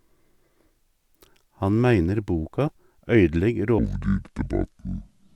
Han meiner boka øydelegg rovdyrdebatten.